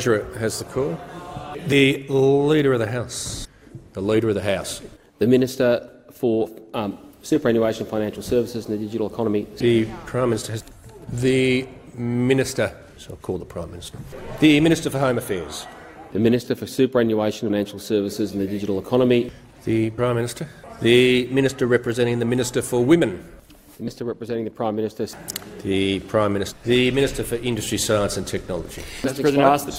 has the call. The Leader of the House. The Leader of the House. The Minister for um, Superannuation, Financial Services and the Digital Economy. The Prime Minister has the Minister, so I'll call the Prime Minister. The Minister for Home Affairs. The Minister for Superannuation, Financial Services and the Digital Economy. The Prime Minister. The Minister representing the Minister for Women. The Minister representing the Prime Minister. The Prime Minister. The Minister for Industry, Science and Technology. Mr. President, I ask that